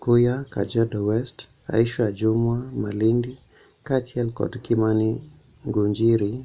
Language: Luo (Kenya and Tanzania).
Sunkuyia (Kajiado West), Aisha Jumwa (Malindi) kaachiel kod Kimani Ngunjiri